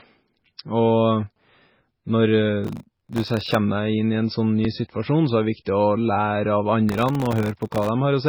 Og når du sæ kjem deg inn i en sånn ny situasjon, så er det viktig å lære av anderan og høre på hva dem har å